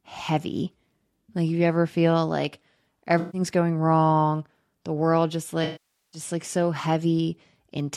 heavy. Like, you ever feel like everything's going wrong, the world just like just like so heavy,